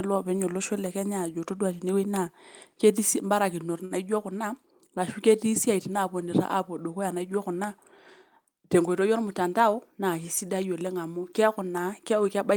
loopeny olosho le kenya ajo todua tene wueji naa ketii sii mbarakinot naijo kuna arashu ketii siaitin naponita apuo dukuya naijo kuna tengoitoi oo mtandao naa keisidai oleng amu keaki naa kebaiki